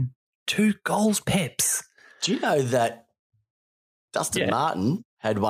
Two goals, Peps. Do you know that Dustin yeah. Martin had